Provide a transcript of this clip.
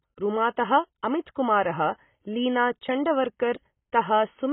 रुमातः अमितकुमारः, लीना चण्डवरकर् तः